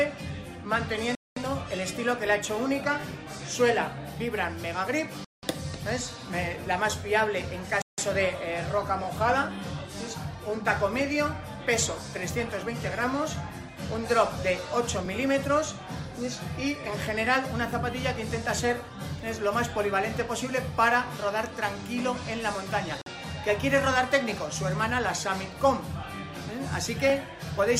manteniendo el estilo que la ha hecho única, suela Vibran Mega Grip, la más fiable en caso de eh, roca mojada, un taco medio, peso 320 gramos, un drop de 8 milímetros, y en general una zapatilla que intenta ser es lo más polivalente posible para rodar tranquilo en la montaña. ¿Que quiere rodar técnico? Su hermana, la Summitcom. Com. ¿eh? Así que podéis